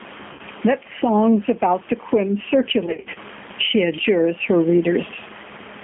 "Let songs about the quim circulate," she adjures her readers.